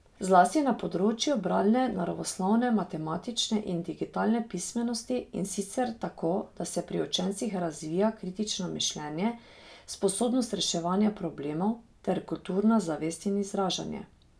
Zlasti na področju bralne, naravoslovne, matematične in digitalne pismenosti, in sicer tako, da se pri učencih razvija kritično mišljenje, sposobnost reševanja problemov ter kulturna zavest in izražanje.